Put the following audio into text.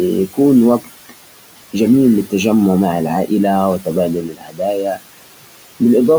بعد شهر رمضان. كمان أحب